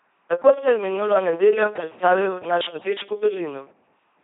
Tako se je minulo nedeljo predstavil naš vodič po Berlinu.